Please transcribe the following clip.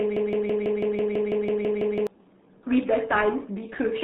and with the times be crucial